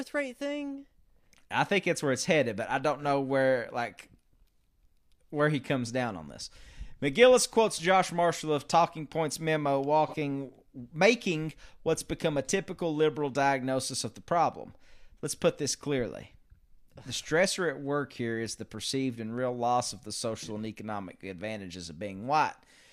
rate thing? I think it's where it's headed, but I don't know where, like, where he comes down on this. MacGillis quotes Josh Marshall of Talking Points memo, walking, making what's become a typical liberal diagnosis of the problem. Let's put this clearly. The stressor at work here is the perceived and real loss of the social and economic advantages of being white.